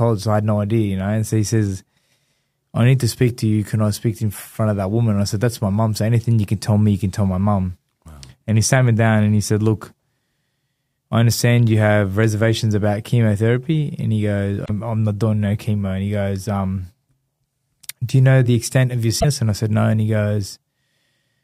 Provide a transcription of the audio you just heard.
hematologist I had no idea you know and so he says I need to speak to you. Can I speak in front of that woman? And I said, That's my mum. So anything you can tell me, you can tell my mum. Wow. And he sat me down and he said, Look, I understand you have reservations about chemotherapy. And he goes, I'm, I'm not doing no chemo. And he goes, um, Do you know the extent of your sickness? And I said, No. And he goes,